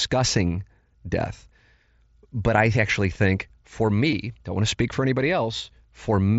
discussing death. But I actually think for me, don't want to speak for anybody else, for